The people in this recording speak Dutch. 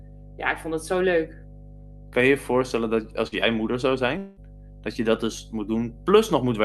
ja, ik vond het zo leuk. Kan je je voorstellen dat als jij moeder zou zijn, dat je dat dus moet doen, plus nog moet